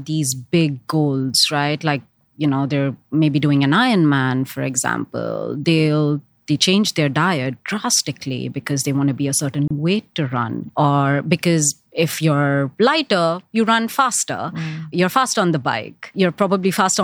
these big goals, right? Like you know they're maybe doing an ironman for example they'll they change their diet drastically because they want to be a certain weight to run or because if you're lighter, you run faster. Mm. You're fast on the bike. You're probably faster